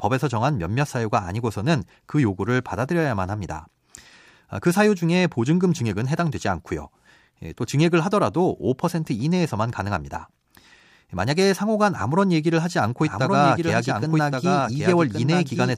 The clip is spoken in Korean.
법에서 정한 몇몇 사유가 아니고서는 그 요구를 받아들여야만 합니다. 아, 그 사유 중에 보증금 증액은 해당되지 않고요. 예, 또 증액을 하더라도 5% 이내에서만 가능합니다. 예, 만약에 상호간 아무런 얘기를 하지 않고 있다가 계약이 끝나기 2개월 이내의 기간에